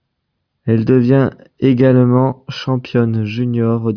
Elle devient également championne junior de